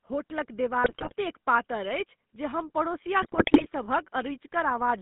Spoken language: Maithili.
होटलक देवार ततेक पातर अछि जे हम पड़ोसिया कोठरी सभक अरुचिकर आवाज